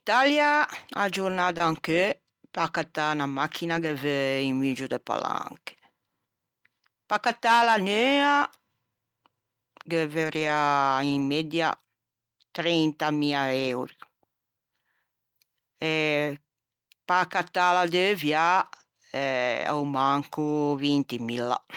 Italia a-a giornâ d'ancheu, pe accattâ unna machina ghe veu un muggio de palanche. Pe accattâla neua ghe vorrià in media trentamia euro e pe accattâla deuviâ a-o manco vintimilla.